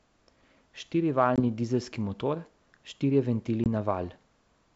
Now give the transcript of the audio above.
Štirivaljni dizelski motor, štirje ventili na valj.